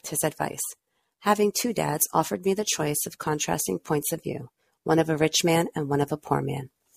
his advice. Having two dads offered me the choice of contrasting points of view, one of a rich man and one of a poor man.